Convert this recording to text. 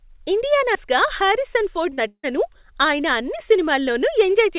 Indiana జోన్స్గా Harrison Ford నటనను ఆయన అన్ని సినిమాల్లోనూ ఎంజాయ్